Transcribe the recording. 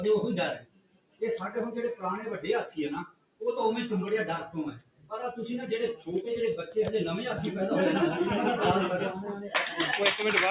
ਉਹਦੇ ਉਹੀ ਡਰ ਹੈ ਇਹ ਸਾਡੇ ਹੁਣ ਜਿਹੜੇ ਪੁਰਾਣੇ ਵੱਡੇ ਹਾਥੀ ਆ ਨਾ ਉਹ ਤਾਂ ਉਵੇਂ ਚੁੰਬੜਿਆ ਡਰ ਤੋਂ ਹੈ ਪਰ ਤੁਸੀਂ ਨਾ ਜਿਹੜੇ ਛੋਟੇ ਜਿਹੜੇ ਬੱਚੇ ਹਲੇ ਨਵੇਂ ਹਾਥੀ ਪੈਦਾ ਹੋਏ ਨੇ ਕੋਈ ਇੱਕ ਮਿੰਟ ਬਾਅਦ